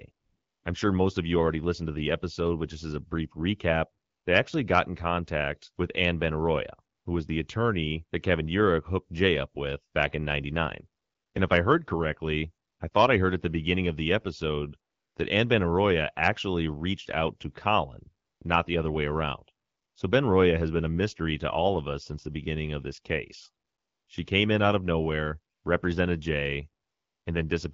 I'm sure most of you already listened to the episode, which is a brief recap. They actually got in contact with Ann Benaroya, who was the attorney that Kevin Urick hooked Jay up with back in 99. And if I heard correctly, I thought I heard at the beginning of the episode that Ann Benaroya actually reached out to Colin, not the other way around. So Benaroya has been a mystery to all of us since the beginning of this case. She came in out of nowhere, represented Jay, and then disappeared